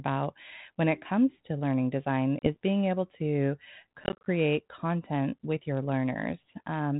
about when it comes to learning design is being able to co-create content with your learners um,